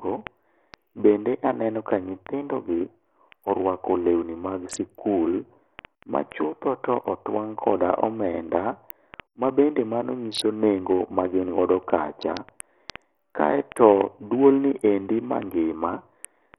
Bende aneno ka nyithindogi orwako lewni mag sikul, ma chutho to otwang' koda omenda, ma bende mano nyiso nengo magin godo kacha. Kaeto duol ni endi mangima